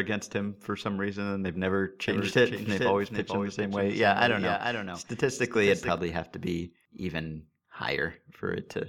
against him for some reason and they've never changed it and they've always pitched him the same way. Yeah, I don't know. Statistically, it'd probably have to be even higher for it to